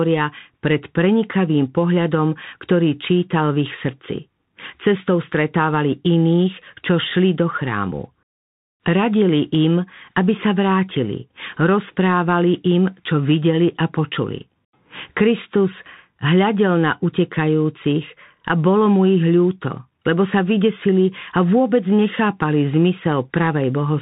pred prenikavým pohľadom, ktorý čítal v ich srdci. Cestou stretávali iných, čo šli do chrámu. Radili im, aby sa vrátili, rozprávali im, čo videli a počuli. Kristus hľadel na utekajúcich a bolo mu ich ľúto lebo sa vydesili a vôbec nechápali zmysel pravej